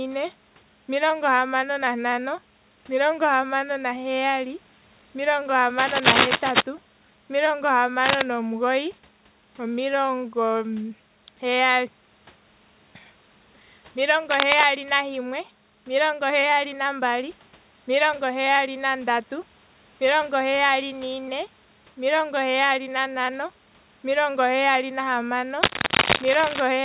niine, omilongo hamano nantano, omilongo hamano nahamano, omilongo hamano naheyali, omilongo hamano nahetatu, omilongo hamano nomugoyi, omilongo heyali, omilongo heyali nahimwe, omilongo heyali nambali, omilongo heyali nandatu, omilongo heyali niine, omilongo heyali nantano, omilongo heyali nahamano, omilongo